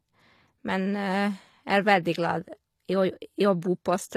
Men er veldig glad i å jo i å bo på